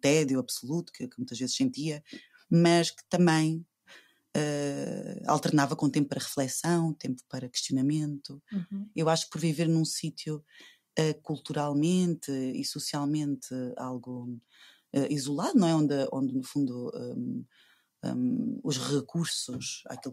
tédio absoluto que, que, muitas vezes sentia, mas que também uh, alternava com tempo para reflexão, tempo para questionamento. Uhum. Eu acho que por viver num sítio uh, culturalmente e socialmente algo uh, isolado, não é? Onde, onde no fundo. Um, um, os recursos àquilo